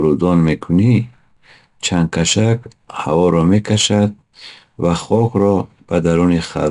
фурӯзон мекунӣ, чангкашак ҳаворо мекашад ва хокро ба даруни